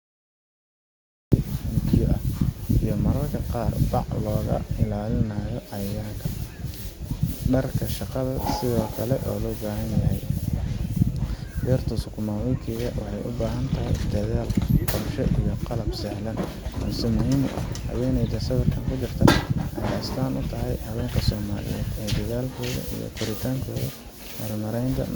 biyo ah, iyo mararka qaar bac si looga ilaaliyo cayayaanka. Dharka shaqada sida galoofisyo iyo kabaha ad-adag ayaa ka caawiya badbaadada. Beerta sukuma wiki waxay u baahan tahay dadaal, qorshe, iyo qalab sahlan balse muhiim ah. Haweeneydan sawirka ku jirta waxay astaan u tahay haweenka Soomaaliyeed ee dadaalkooda iyo kartidooda ku horumarinaya